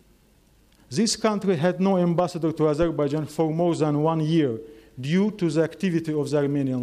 This country had no ambassador to Azerbaijan for more than one year due to the activity of the Armenian